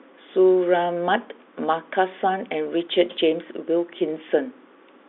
Suratman Markasan and Richard James Wilkinson